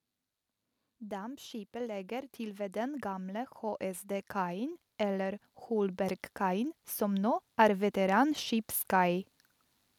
Dampskipet legger til ved den gamle HSD-kaien - eller Holbergkaien - som nå er veteranskipskai.